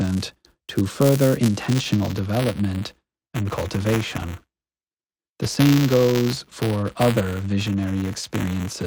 to further intentional development and cultivation. The same goes for other visionary experiences